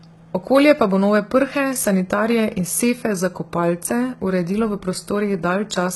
Okolje pa bo nove prhe, sanitarije in sefe za kopalce uredilo v prostorih dalj časa